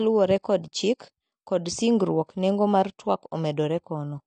Kaluwore kod chik ,kod singruok nengo mar twak omedore kono.